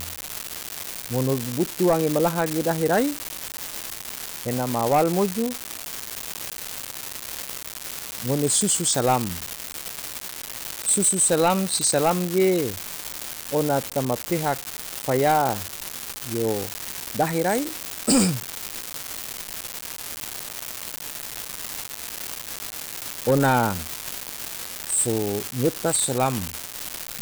ngone butu wange malaha ge dahe rai. ena ma awal moju ngone susu salam, susu salam si salam ge ona toma pehak faya yo dahe rai ona so nyota salam